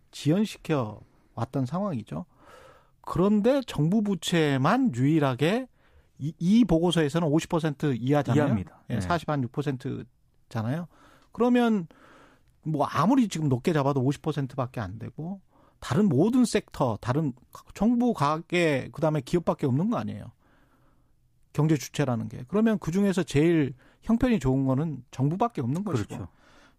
지연시켜 왔던 상황이죠. 그런데 정부 부채만 유일하게 이, 이 보고서에서는 50% 이하잖아요. 이하입니다. 예, 네. 40한 6%잖아요. 그러면 뭐 아무리 지금 높게 잡아도 50%밖에 안 되고 다른 모든 섹터, 다른 정부, 가계, 그다음에 기업밖에 없는 거 아니에요. 경제 주체라는 게. 그러면 그 중에서 제일 형편이 좋은 거는 정부밖에 없는 것이고 그렇죠.